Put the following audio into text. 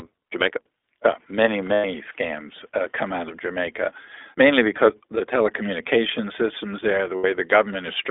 Jamaica? uh, many, many scams uh, come out of Jamaica, mainly because the telecommunication systems there, the way the government is